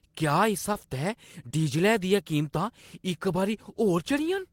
क्या इस हफ्तै डीज़लै दियां कीमतां इक बारी होर चढ़ियां